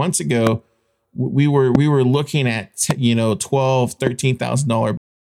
months ago we were we were looking at you know twelve thirteen thousand dollar Bitcoin